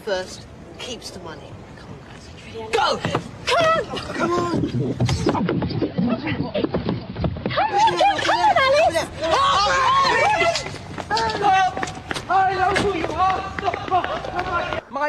first keeps the money. Come on, Go! Come on! Come on! Come on, John! Come on, Alice! Oh, Alice! Oh, Alice, that's who you my